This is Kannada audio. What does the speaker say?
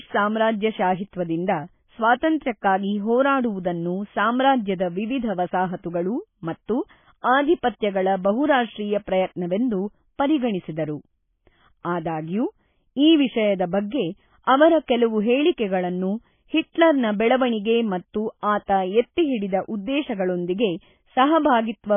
ಸಾಮ್ರಾಜ್ಯಶಾಹಿತ್ವದಿಂದ ಸ್ವಾತಂತ್ರ್ಯಕ್ಕಾಗಿ ಹೋರಾಡುವುದನ್ನು ಸಾಮ್ರಾಜ್ಯದ ವಿವಿಧ ವಸಾಹತುಗಳು ಮತ್ತು ಆಧಿಪತ್ಯಗಳ ಬಹುರಾಷ್ಟ್ರೀಯ ಪ್ರಯತ್ನವೆಂದು ಪರಿಗಣಿಸಿದರು ; ಆದಾಗ್ಯೂ, ಈ ವಿಷಯದ ಬಗ್ಗೆ ಅವರ ಕೆಲವು ಹೇಳಿಕೆಗಳನ್ನು ಹಿಟ್ಲರ್ ನ ಬೆಳವಣಿಗೆ ಮತ್ತು ಆತ ಎತ್ತಿಹಿಡಿದ ಉದ್ದೇಶಗಳೊಂದಿಗೆ ಸಹಭಾಗಿತ್ವ